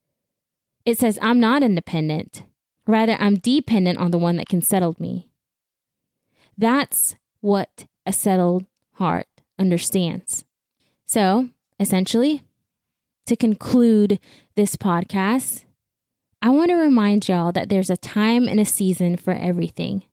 It says, I'm not independent. Rather, I'm dependent on the one that can settle me. That's what a settled heart understands. So, essentially, to conclude this podcast, I want to remind y'all that there's a time and a season for everything.